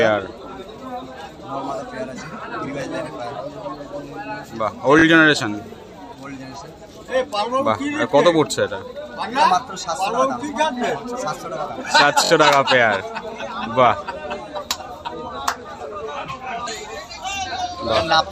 pair বাহ generation বাহ কত পড়ছে এটা সাতশো টাকা পেয়ার বাহ নাপতা